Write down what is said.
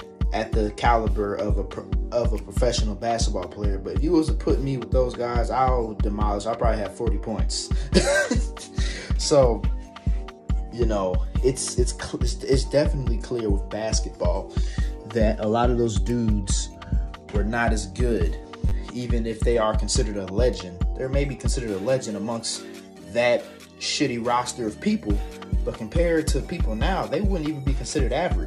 at the caliber of a of a professional basketball player but if you was to put me with those guys I'll demolish I'll probably have 40 points so you know, it's it's it's definitely clear with basketball that a lot of those dudes were not as good, even if they are considered a legend. They are maybe considered a legend amongst that shitty roster of people, but compared to people now, they wouldn't even be considered average.